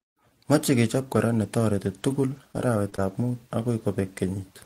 Mechei kochop kora netoreti tugul arawetab mut akoy kopeku kenyit